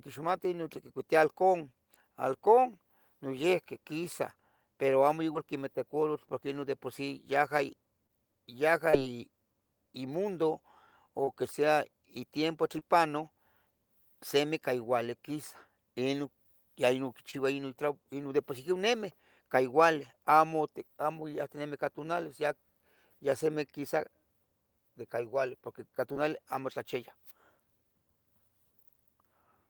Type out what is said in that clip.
niquixmati non tle quicuitiah halcón, halcón niyihqui quisah, pero amo igual quemeh teculotl porque non de por si yaha, yaha imundo, o que sea itiempo tle pano, se necah youali quisah, ino ya icchiua ino tl de por si nemeh cah youali amo yahtinemi ca youali yah semeh quisa ca youali porque ica tunali amo tlachiah.